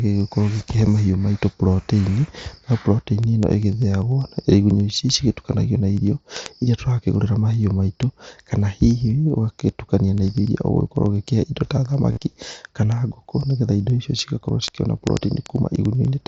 gĩgũgĩkorwo gĩkĩhe mahiũ maitũ protein. Na protein ĩno ĩgĩthĩagwo rĩrĩa igunyũ ici cigĩtukanagio na irio iria tũrakĩgũrĩra mahiũ maitũ. Kana hihi ũgagĩtukania na irio iria ũrakorwo ũgĩkĩhe indo ta thamaki kana ngũkũ, nĩ getha indo icio cigĩkorwo cigĩkĩona protein kuma igunyũ-inĩ